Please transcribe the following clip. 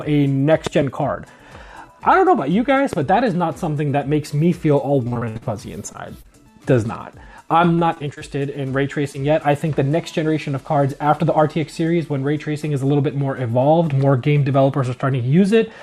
a next gen card. I don't know about you guys, but that is not something that makes me feel all warm and fuzzy inside. Does not. I'm not interested in ray tracing yet. I think the next generation of cards after the RTX series, when ray tracing is a little bit more evolved, more game developers are starting to use it,